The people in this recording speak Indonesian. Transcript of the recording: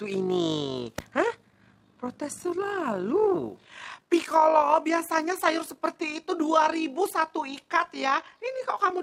ini? Hah? Protes selalu. Pikolo, biasanya sayur seperti itu dua ribu satu ikat ya. Ini kok kamu